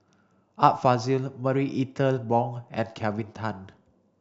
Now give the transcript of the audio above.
Art Fazil Marie Ethel Bong and Kelvin Tan